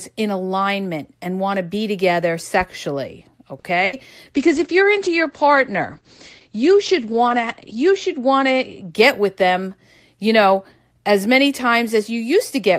in alignment and want to be together sexually, okay? Because if you're into your partner, you should want to you should want to get with them, you know, as many times as you used to get